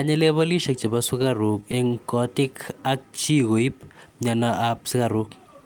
lanye levelishek chebo sukaruk eng kotik at chi koib myanta ab sukaruk